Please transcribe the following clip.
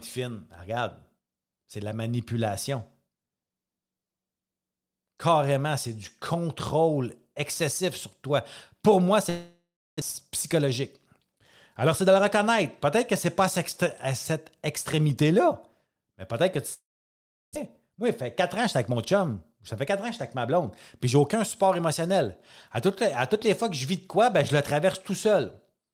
fines. Ah, regarde, c'est de la manipulation. Carrément, c'est du contrôle excessif sur toi. Pour moi, c'est violence psychologique. Alors, c'est de la reconnaître. Peut-être que c'est pas à cette extrémité-là, mais peut-être que tu vrai, moi, ça fait quatre ans que suis avec mon chum. Ça fait quatre ans que suis avec ma blonde. Puis j'ai aucun support émotionnel. À toutes, les, fois que je vis de quoi, ben, je le traverse tout seul.